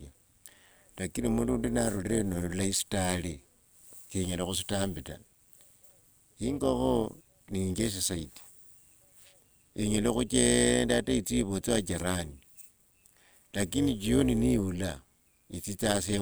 Lakini mundu undi narulila eyo nolola isuta yale, shenyela khusuta hambi ta. Ingokho ne injesi zaidi. Inyela khucheeenda hata itsie ivotse wa jirani lakini jioni ni yula yitsitsa tsa